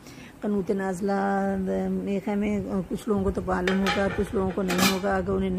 कनूत नाजला मेरे ख्याल में कुछ लोगों को तो मालूम होगा कुछ लोगों को नहीं होगा अगर उन्हें